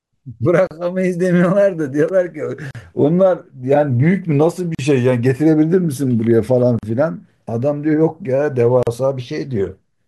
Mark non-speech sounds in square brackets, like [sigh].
[laughs] bırakamayız demiyorlar da diyorlar ki onlar yani büyük mü nasıl bir şey yani getirebilir misin buraya falan filan. Adam diyor yok ya devasa bir şey diyor.